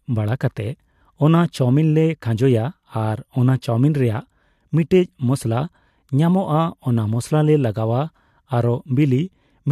ᱵᱟᱲᱟ ᱠᱟᱛᱮ ᱚᱱᱟ ᱪᱟᱣᱢᱤᱱ ᱞᱮ ᱠᱷᱟᱡᱚᱭᱟ ᱟᱨ ᱚᱱᱟ ᱪᱟᱣᱢᱤᱱ ᱨᱮᱱᱟᱜ ᱢᱤᱴᱮᱡ ᱢᱚᱥᱞᱟ ᱧᱟᱢᱚᱜᱼᱟ ᱚᱱᱟ ᱢᱚᱥᱞᱟ ᱞᱮ ᱞᱟᱜᱟᱣᱟ ᱟᱨᱳ ᱵᱤᱞᱤ